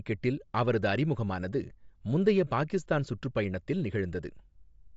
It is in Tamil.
கிரிக்கெட்டில் அவரது அறிமுகமானது முந்தைய பாகிஸ்தான் சுற்றுப்பயணத்தில் நிகழ்ந்தது.